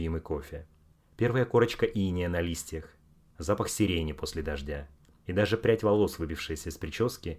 любимый кофе. Первая корочка иния на листьях, запах сирени после дождя. И даже прядь волос, выбившаяся из прически,